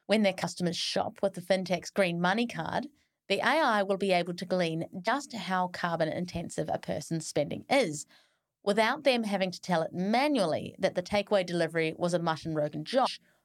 When their customers shop with the fintech's green money card, the AI will be able to glean just how carbon intensive a person's spending is without them having to tell it manually that the takeaway delivery was a mutton rogan josh